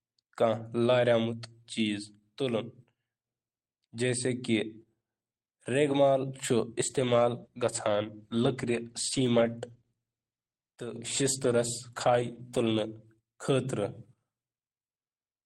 مادٕ صاف کرنہٕ یا لٔکرِ ہُنٛد کانٛہہ تہِ لٔکرِ سکریپ کرنہٕ خٲطرٕ استعمال چھُ یِوان کرنہٕ۔